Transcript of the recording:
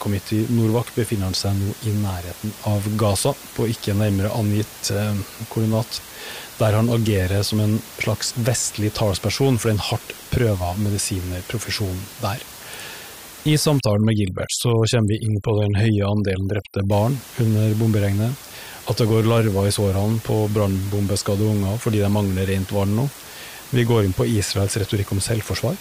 Committee Norwac befinner han seg nå i nærheten av Gaza, på ikke nærmere angitt eh, koordinat, der han agerer som en slags vestlig talsperson for den hardt prøva medisinerprofesjonen der. I samtalen med Gilbert så kommer vi inn på den høye andelen drepte barn under bomberegnet, at det går larver i sårene på brannbombeskadde unger fordi de mangler rent vann nå. Vi går inn på Israels retorikk om selvforsvar,